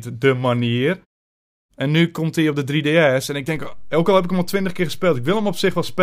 niet de manier. En nu komt hij op de 3DS en ik denk, ook al heb ik hem al twintig keer gespeeld. Ik wil hem op zich wel